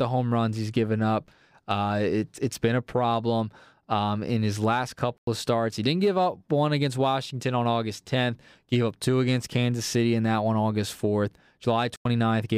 the home runs he's given up. Uh, it, it's been a problem um, in his last couple of starts. He didn't give up one against Washington on August 10th, gave up two against Kansas City in that one August 4th. July 29th gave